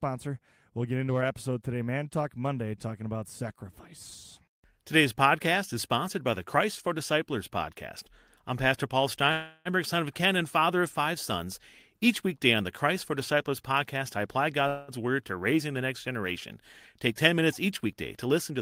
sponsor, we'll get into our episode today, Man Talk Monday, talking about sacrifice. Today's podcast is sponsored by the Christ for Disciples podcast. I'm Pastor Paul Steinberg, son of Ken and father of five sons. Each weekday on the Christ for Disciples podcast, I apply God's Word to raising the next generation. Take 10 minutes each weekday to listen to